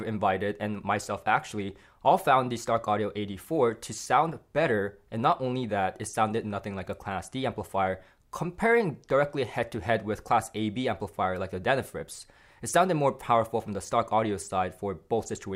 invited, and myself actually, all found the Starke Audio AD4 to sound better. And not only that, it sounded nothing like a Class D amplifier, Comparing directly head-to-head -head with Class AB amplifier like the Denafrips, it sounded more powerful from the Starke audio side for both